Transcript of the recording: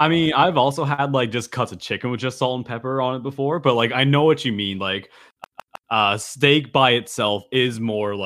I mean, I've also had like just cuts of chicken with just salt and pepper on it before, but like I know what you mean. Like, uh, steak by itself is more